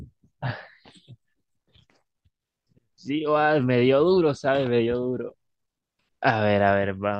Sí, va, me dio duro, ¿sabes? Me dio duro. A ver, a ver, va,